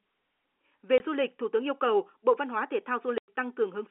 Về du lịch, Thủ tướng yêu cầu Bộ Văn hóa Thể thao Du lịch tăng cường hướng dẫn,